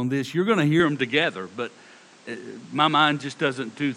this, you're going to hear them together, but uh, my mind just doesn't do